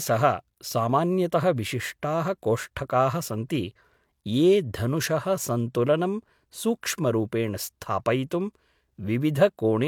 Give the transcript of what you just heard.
सह सामान्यतः विशिष्टाः कोष्ठकाः सन्ति ये धनुषः सन्तुलनं सूक्ष्मरूपेण स्थापयितुं, विविधकोणेषु